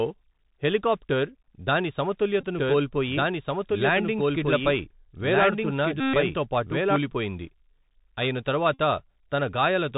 helicopter దాని సమతుల్యతను కోల్పోయి, ల్యాండింగ్ స్కిడ్లపై వేలాడుతున్న జయన్ తో పాటు కూలిపోయింది, అయిన తరువాత తన గాయాలతో